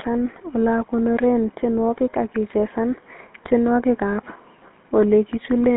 olagonoren tyenwogik agichesan tyenwogikab olegichulen